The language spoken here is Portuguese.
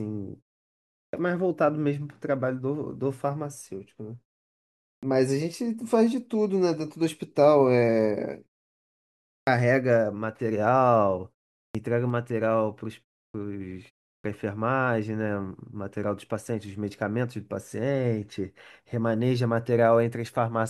assim, que é mais voltado mesmo pro trabalho do, do farmacêutico, né? Mas a gente faz de tudo, né? Dentro do hospital, é... carrega material, entrega material para para enfermagem, né? Material dos pacientes, os medicamentos do paciente, remaneja material entre as farmácias